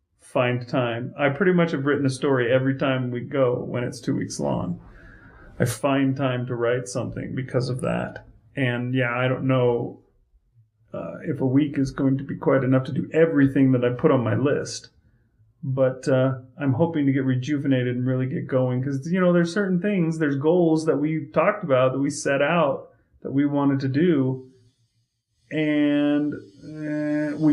find time. I pretty much have written a story every time we go when it's two weeks long. I find time to write something because of that. And yeah, I don't know uh, if a week is going to be quite enough to do everything that I put on my list. But uh, I'm hoping to get rejuvenated and really get going because, you know, there's certain things, there's goals that we talked about, that we set out, that we wanted to do. And eh, we